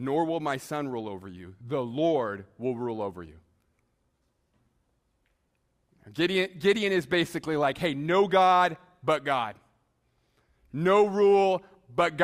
nor will my son rule over you. The Lord will rule over you. Gideon, Gideon is basically like, hey, no God but God. No rule but